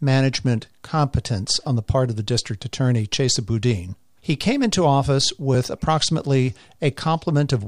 management competence on the part of the district attorney, Chesa Boudin. He came into office with approximately a complement of